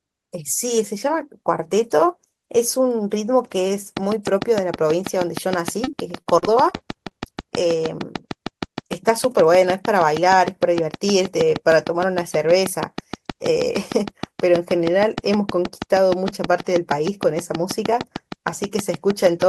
Eh, Sí, se llama cuarteto. Es un ritmo que es muy propio de la provincia donde yo nací, que es Córdoba. Eh, está súper bueno, es para bailar, es para divertirte, para tomar una cerveza. eh, pero en general hemos conquistado mucha parte del país con esa música, así que se escucha en todos